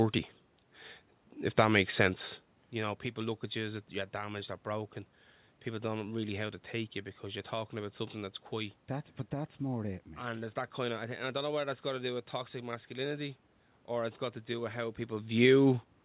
dirty, if that makes sense. You know, people look at you as if you're damaged or broken. People don't really how to take you because you're talking about something that's quite. That's, but that's more it, man. And there's that kind of, I, think, and I don't know whether that's got to do with toxic masculinity or it's got to do with how people view